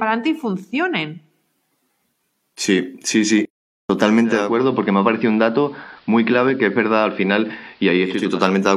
para adelante y funcionen. Sí, sí, sí, totalmente de acuerdo porque me ha parecido un dato muy clave que es verdad al final, y ahí estoy totalmente de